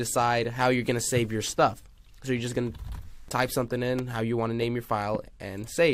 decide how you're going to save your stuff. So you're just going to type something in, how you want to name your file, and save.